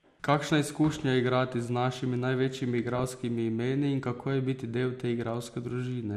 Kakšna izkušnja je igrati z našimi največjimi igralskimi imeni in kako je biti del te igralske družine?